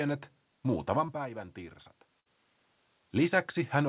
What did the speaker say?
pienet, muutaman päivän tirsat. Lisäksi hän